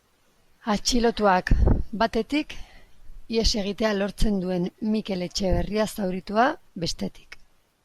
Atxilotuak, batetik, ihes egitea lortzen duen Mikel Etxeberria zauritua, bestetik.